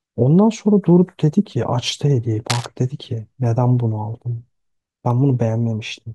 Ondan sonra durdu dedi ki açtı hediyeyi bak dedi ki neden bunu aldın? Ben bunu beğenmemiştim